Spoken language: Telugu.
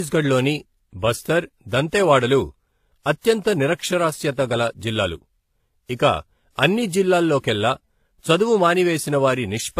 ఛత్తీస్గఢ్లోని బస్తర్, దంతెవాడలు అత్యంత నిరక్షరాస్యత గల జిల్లాలు, ఇక అన్నీ జిల్లాల్లోకెల్లా చదువు మానివేసిన వారి